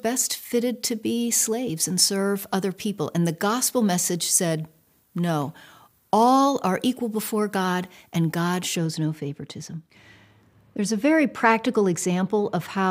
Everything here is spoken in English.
best fitted to be slaves and serve other people. And the gospel message said, no, all are equal before God, and God shows no favoritism. There's a very practical example of how